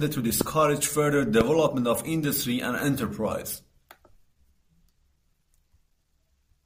to discourage further development of industry and enterprise.